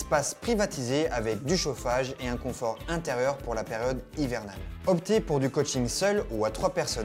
espace privatisé avec du chauffage et un confort intérieur pour la période hivernale. Optez pour du coaching seul ou à 3 personnes